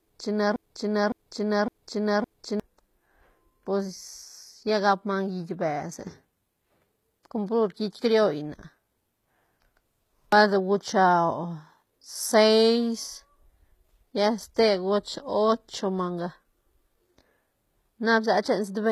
Chine pues lla gap manga hiit bese com pur hiit crioll nea guch seis lla ste guch ocho manga na bsela chen sutbeï